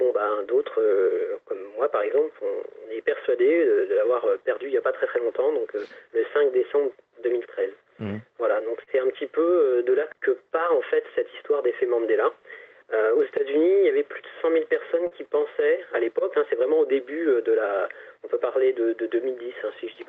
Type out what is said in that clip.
bon, ben, bah, d'autres, euh, comme moi par exemple, on, est persuadé de, l'avoir euh, perdu il n'y a pas très très longtemps, donc euh, le 5 décembre 2013. Mmh. Voilà, donc c'est un petit peu de là que part en fait cette histoire faits Mandela. aux États-Unis, il y avait plus de 100 000 personnes qui pensaient à l'époque, hein, c'est vraiment au début de la. On peut parler de, 2010, hein, si je ne dis